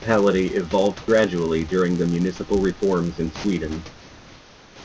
municipality evolved gradually during the municipal reforms in Sweden.